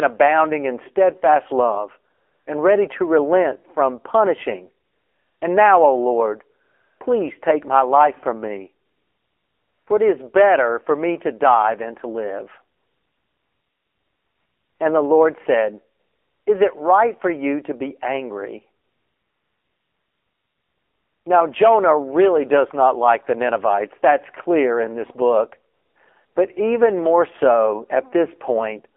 abounding in steadfast love, and ready to relent from punishing. And now, O Lord, please take my life from me, for it is better for me to die than to live. And the Lord said, Is it right for you to be angry? Now, Jonah really does not like the Ninevites. That's clear in this book. But even more so at this point,